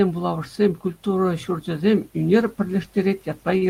вулавӑшсем, культура ҫурчӗсем «Ӳнер пӗрлештерет» ятпа